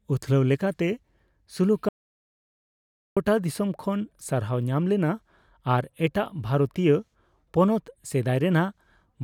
ᱩᱛᱷᱞᱟᱣ ᱞᱮᱠᱟᱛᱮ ᱥᱩᱞᱩᱠᱭᱟᱱ ᱜᱳᱴᱟ ᱫᱤᱥᱚᱢ ᱠᱷᱚᱱ ᱥᱟᱨᱦᱟᱣ ᱧᱟᱢᱞᱮᱱᱟ ᱟᱨ ᱮᱴᱟᱜ ᱵᱷᱟᱨᱛᱤᱭᱚ ᱯᱚᱱᱚᱛ ᱥᱮᱫᱟᱭᱞᱮᱱᱟᱜ